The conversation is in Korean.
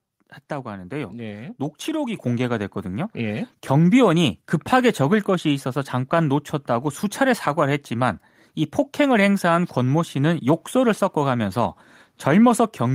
했다고 하는데요. 예. 녹취록이 공개가 됐거든요. 예. 경비원이 급하게 적을 것이 있어서 잠깐 놓쳤다고 수차례 사과를 했지만 이 폭행을 행사한 권모 씨는 욕설을 섞어가면서 젊어서 경비원